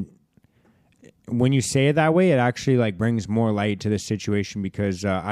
when you say it that way, it actually like brings more light to the situation because uh,